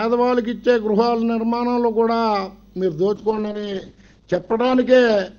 పేదవాళ్ళకి ఇచ్చే గృహాల నిర్మాణంలో కూడా మీరు దోచుకోండి అని చెప్పడానికే